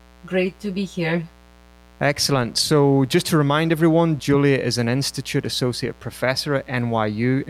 Great to be here. Excellent. So, just to remind everyone, Julia is an Institute Associate Professor at NYU